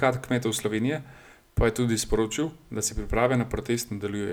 kmetov Slovenije pa je tudi sporočil, da se priprave na protest nadaljujejo.